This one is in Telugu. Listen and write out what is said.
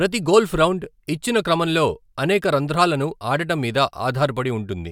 ప్రతి గోల్ఫ్ రౌండ్, ఇచ్చిన క్రమంలో అనేక రంధ్రాలను ఆడటం మీద ఆధారపడి ఉంటుంది.